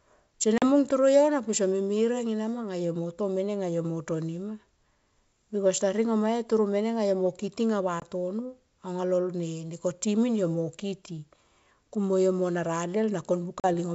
tison mung toro yo na me merang ena ma anga yo mo to mene nga yo mo toni ma. Bikos ta ringom ma yo toro mene nga yo mo kiti nga vatono anga lo nekoti min yo mo kiti kumo yo na radel na kon buka le ngo